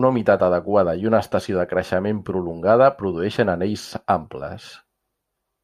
Una humitat adequada i una estació de creixement prolongada produeixen anells amples.